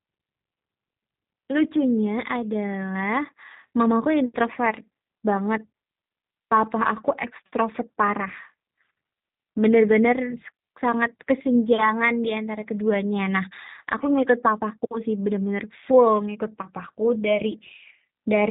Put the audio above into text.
Lucunya adalah mamaku introvert banget, papa aku ekstrovert parah. bener-bener s- sangat kesenjangan di antara keduanya. Nah, aku ngikut papaku sih bener-bener full ngikut papaku dari dari